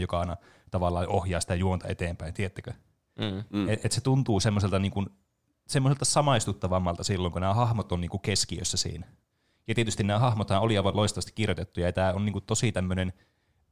joka aina tavallaan ohjaa sitä juonta eteenpäin, tiettekö? Mm, mm. Et, et se tuntuu semmoiselta niin samaistuttavammalta silloin, kun nämä hahmot on niin kuin keskiössä siinä. Ja tietysti nämä hahmot oli aivan loistavasti kirjoitettu ja tämä on niin kuin tosi tämmöinen,